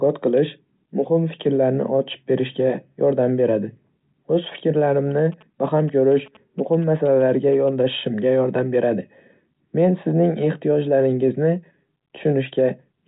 qilish, muhim fikrlarni ochib berishga yordam beradi. O'z fikrlarimni baham ko'rish, muhim masalalarga yondashishimga yordam beradi. Men sizning ehtiyojlaringizni tushunishga